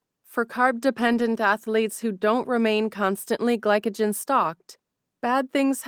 For carb dependent athletes who don't remain constantly glycogen stocked, bad things